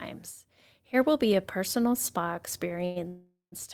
times, here will be a personal spa experience